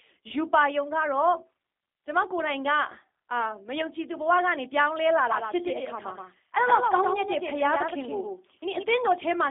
ယူပါယုံကတော့ကျမကိုယ်တိုင်ကအာမယုံကြည်သူဘဝကနေပြောင်းလဲလာတာဖြစ်တဲ့အခါမှာအဲ့လောက်ကောင်းမြတ်တဲ့ဖရာသခင်ကိုဒီအသင်းတော်ထဲမှာ